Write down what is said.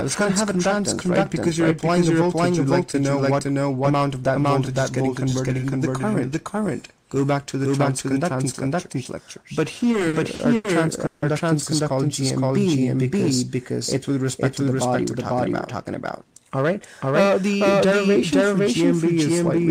It's going to have a transconductance, right? Because you're applying a voltage, you'd like to know what amount of that voltage is getting converted into the current. Go back to the transconductance lectures. But here, our transconductance is called GMB because it's with respect to the body we're talking about. All right. Uh, the derivation for GMB is slightly